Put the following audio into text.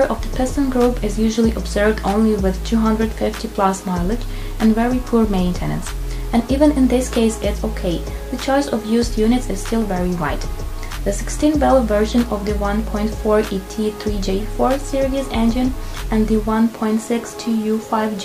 of the piston group is usually observed only with 250 plus mileage and very poor maintenance. And even in this case it's okay, the choice of used units is still very wide. The 16-valve version of the 1.4 ET3J4 series engine and the 1.6 TU5JP4